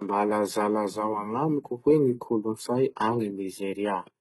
Mba lazalazao agnamiko hoe ny kolotsay agny Nizeria?